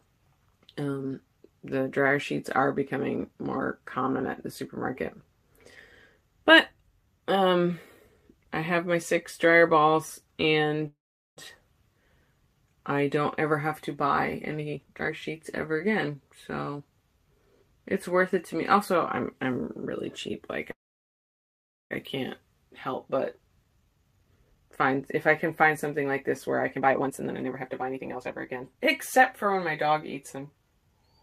um, the dryer sheets are becoming more common at the supermarket. But um, have my six dryer balls and I don't ever have to buy any dryer sheets ever again. So it's worth it to me. Also, I'm I'm really cheap. Like I can't help but find if I can find something like this where I can buy it once and then I never have to buy anything else ever again, except for when my dog eats them.